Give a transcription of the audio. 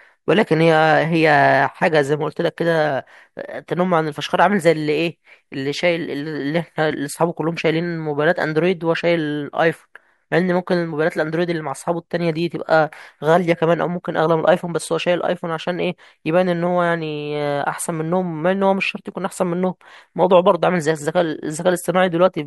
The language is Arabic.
ولكن هي هي حاجه زي ما قلت لك كده آه، تنم عن الفشخار عامل زي اللي ايه اللي شايل اللي احنا اللي اصحابه كلهم شايلين موبايلات اندرويد وهو شايل ايفون مع ان ممكن الموبايلات الاندرويد اللي مع اصحابه التانية دي تبقى غاليه كمان او ممكن اغلى من الايفون بس هو شايل الايفون عشان ايه يبان ان هو يعني آه، احسن منهم مع ان هو مش شرط يكون احسن منهم الموضوع برضه عامل زي الذكاء الذكاء الاصطناعي دلوقتي